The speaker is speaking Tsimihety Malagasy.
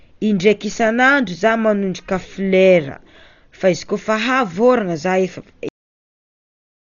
Indraika isan'andro zah magnondraka flera fa izy kôfa avy ôrana zah